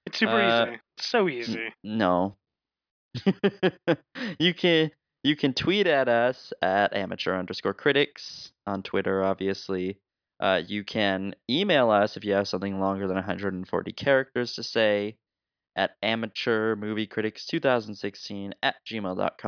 It's super uh, easy. It's so easy. N- no. you can you can tweet at us at amateur underscore critics on Twitter, obviously. Uh, you can email us if you have something longer than 140 characters to say at amateurmoviecritics 2016 at gmail.com.